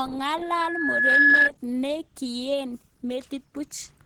Kogong'alaal murenet ne kigieny metit puch